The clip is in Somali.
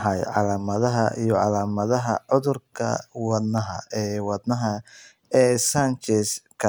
maxay calaamadaha iyo calaamadaha Cudurka Wadnaha ee Wadnaha ee Sanchez